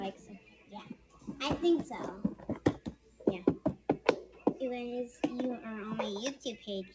likes. Yeah, I think so. Yeah. You guys, you are on my YouTube page,